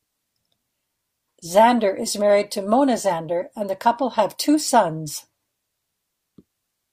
Zander is married to Mona Zander, and the couple have two sons.